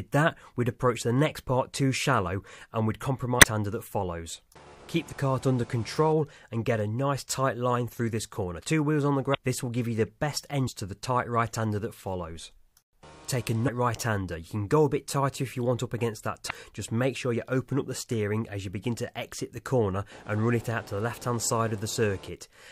that, we'd approach the next part too shallow and we'd compromise hander that follows keep the kart under control and get a nice tight line through this corner. Two wheels on the grass, This will give you the best entrance to the tight right-hander that follows take a nice right-hander. You can go a bit tighter if you want up against that Just make sure you open up the steering as you begin to exit the corner and run it out to the left-hand side of the circuit.